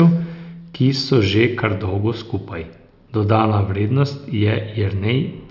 ki so že kar dolgo skupaj, dodana vrednost je Jernej